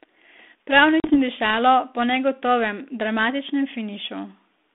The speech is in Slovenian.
Prav nič dišalo po negotovem, dramatičnem finišu.